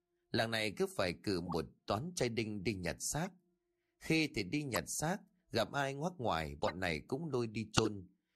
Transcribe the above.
Làng này cứ phải cử một toán trai đinh đi nhặt xác. Khi thì đi nhặt xác, gặp ai ngoắc ngoài bọn này cũng lôi đi chôn